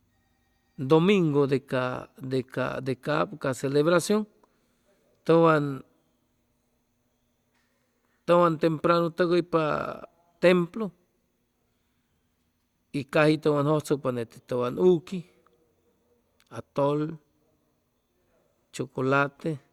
Domingu de cap cap ca celebracion tʉwan tʉwan tempranu tʉgʉypa templu y caji tʉwan jʉjchʉcpa nete tʉwan uqui atol, chuculate